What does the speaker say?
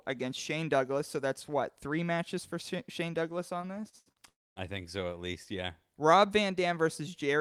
against Shane Douglas. So that's what three matches for Sh- Shane Douglas on this. I think so, at least. Yeah. Rob Van Dam versus Jerry